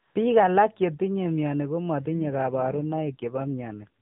Biik alak chetinye myoni komotinye kabarunoik chebo myoni